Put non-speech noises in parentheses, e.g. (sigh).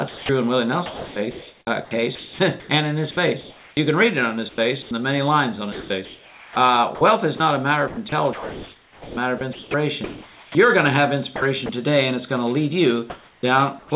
that's true in Willie Nelson's face, uh, case (laughs) and in his face. You can read it on his face and the many lines on his face. Uh, wealth is not a matter of intelligence, it's a matter of inspiration. You're going to have inspiration today, and it's going to lead you down